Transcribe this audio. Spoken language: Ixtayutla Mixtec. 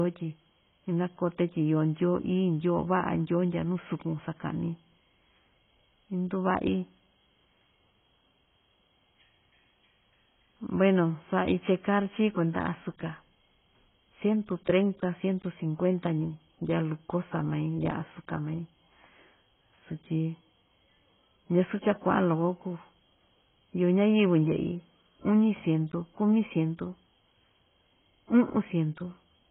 tyi inakote tyi iyo ndyoo ií ndyoo va'a ndyoo ndyaa nu sukun saka'ni induva'i bueno sa'i chekar chií kuenda azuka ciento treinta ciento cincuenta ñi ndyaa glucosa mai ndyaa azuka mai sutyi ñasuu cha‑kua'a loko kuu iyo ñayɨvɨ ndye'i uñi sientu kumi sientu u'un sientu.